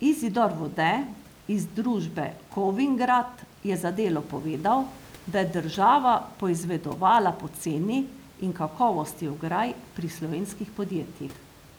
Izidor Vode iz družbe Kovingrad je za Delo povedal, da je država poizvedovala po ceni in kakovosti ograj pri slovenskih podjetjih.